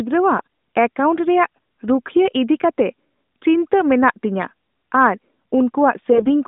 ᱜᱤᱫᱽᱨᱟᱹᱣᱟᱜ ᱮᱠᱟᱣᱩᱱᱴ ᱨᱮᱭᱟᱜ ᱨᱩᱠᱷᱟᱹᱭᱤ ᱤᱫᱤ ᱠᱟᱛᱮ ᱪᱤᱱᱛᱟᱹ ᱢᱮᱱᱟᱜ ᱛᱤᱧᱟᱹ ᱟᱨ ᱩᱱᱠᱩᱣᱟᱜ ᱥᱮᱵᱷᱤᱝ